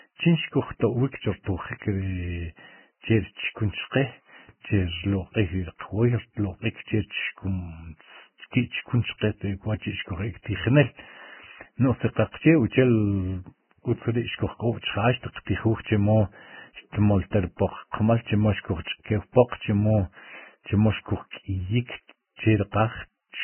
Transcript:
chin xkuj to'wiik, chu rtojik ri che ri xtchkun chqe, chi rloq'iik riq wooy, i rloq'iik che ri xki chkuns, che xki'chuknik chqe wa'chi'xkuj eek tiijneel no'j si qaqchee uchel uzt ri'xkuj k'oob'chjaay xtiq tijuuk chemo xtmoltaj ri pooq qmal chemo xkuj ch'keq poq chemo xkuj k'iyik cheri qaaj